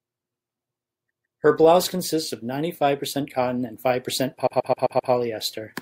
Her blouse consists of ninety-five percent cotton and five percent polyester.